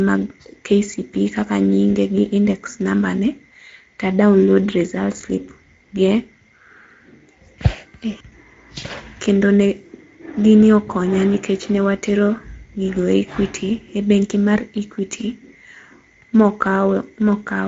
mag KCPE, kaka nyinge kod [index number to a download results ge. Kende ne gini okonya nikech ne atero gigi e bengi mar Equity ma okaw